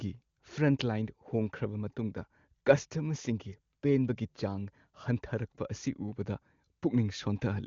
Frontline ꯍꯣꯡꯈ꯭ꯔꯕ ꯃꯇꯨꯡꯗ ꯀꯁꯇꯃꯔꯁꯤꯡꯒꯤ ꯄꯦꯟꯕꯒꯤ ꯆꯥꯡ ꯍꯟꯊꯔꯛꯄ ꯑꯁꯤ ꯎꯕꯗ ꯄꯨꯛꯅꯤꯡ ꯁꯣꯟꯊꯍꯜꯂꯤ꯫